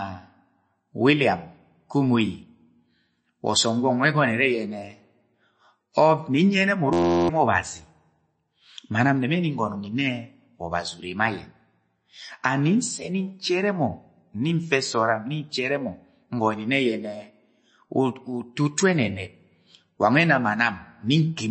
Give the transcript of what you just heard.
william kumuyi wa ọsọm gwọng wẹ ẹgọnọ ẹrẹ yẹnẹ nẹ nyẹnẹ mọ uru ma Ọbazi, ma nam nẹmẹ ni ngọnọ ni nnẹ yẹnẹ obazi ure ma ayẹ and ma ni nsẹ nni nchẹrẹ mọ, nni nfẹ sọọd nni nchere mọ, ngọnọ ni, nnẹ yẹnẹ uto utu ẹnẹnẹb, wangẹ ẹna ma nam nni nkemi